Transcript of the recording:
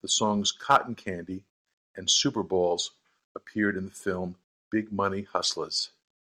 The songs "Cotton Candy" and "Super Balls" appeared in the film "Big Money Hustlas".